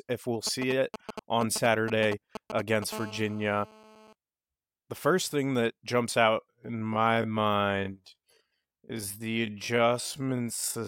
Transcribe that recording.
If we'll see it on Saturday against Virginia, the first thing that jumps out in my mind is the adjustments the